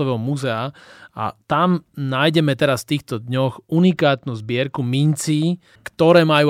múzea a tam nájdeme teraz v týchto dňoch unikátnu zbierku mincí, ktoré majú